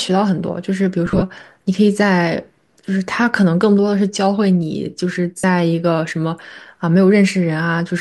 学到很多，就是比如说，你可以在，就是他可能更多的是教会你，就是在一个什么啊没有认识人啊，就是